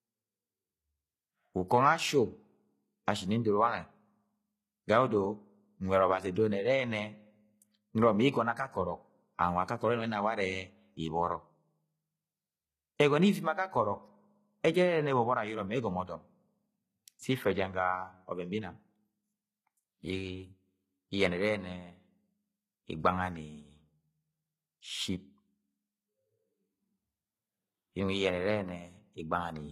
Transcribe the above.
Ukọngọ ashi-o, ashi nni ndoro wangẹ, gayẹodo nwẹt ọbazi ẹdoro ni ẹrẹ norọ mi igọnọ akakẹ orọk an wa akakẹ ọrọk ẹnọng ẹna warẹ ibọrọ, ẹgọnọ yẹ avime akakẹ ọrọk ẹjak ẹrẹ ẹbọbọrọ ayọrọ mẹ ẹgọmọ ọdọm se ite jẹn ga ọvẹn bẹ inang iyẹnẹ irẹ igbanga ni ship, inọng iyẹnẹ irẹ igbanga ni